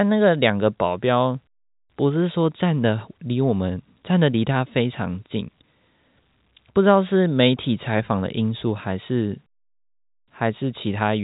那个两个保镖不是说站的离我们站的离他非常近，不知道是媒体采访的因素，还是还是其他